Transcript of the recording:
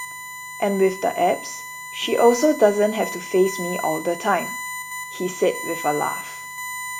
and with the apps she also doesn't have to face me all the time he said with a laugh